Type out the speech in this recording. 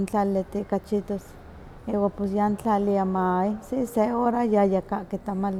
tlalilihti kachitos, iwa pues ya ntlalia maiksi se hora yayikahki tamales,